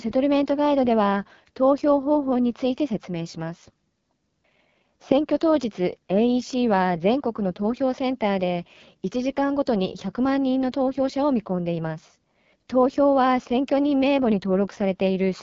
セトルメントガイドでは投票方法について説明します選挙当日 AEC は全国の投票センターで1時間ごとに100万人の投票者を見込んでいます投票は選挙人名簿に登録されているす